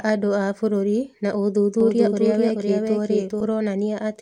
andũ a bũrũri na ũthuthuria ũrĩa wĩkĩtwo-rĩ, ũronania